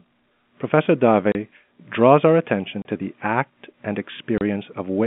Professor Dave draws our attention to the act and experience of